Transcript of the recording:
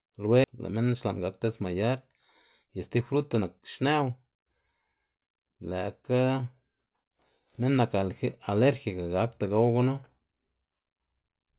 luego lë' minn xla'n gak desmayar y sti fruta nak xnew lë'kga minn nak alge- alergiko gakda gow gunu.